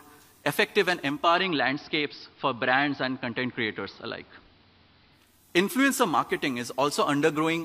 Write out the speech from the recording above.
effective and empowering landscapes for brands and content creators alike. Influencer marketing is also undergoing,